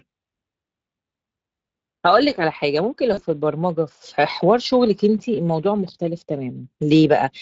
هقول لك على حاجه ممكن لو في البرمجه في حوار شغلك انت الموضوع مختلف تماما ليه بقى